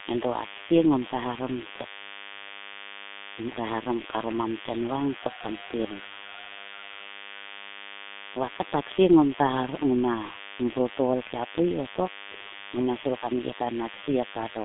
Endo a ksie ngom kaeharom tok. Ngom kaeharom karo mamten vang kam ptir va kat a ksie ngom ka va kat a ksie ngoma mrot o ool kia pui o tok ngoma srul kam gi kaem a ksie kar